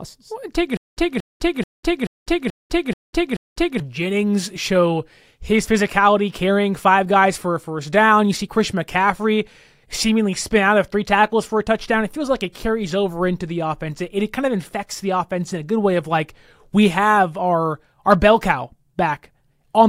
losses. Well, take it Jennings show his physicality, carrying five guys for a first down. You see Chris McCaffrey seemingly spin out of three tackles for a touchdown. It feels like it carries over into the offense. It, it kind of infects the offense in a good way of like we have our our bell cow back on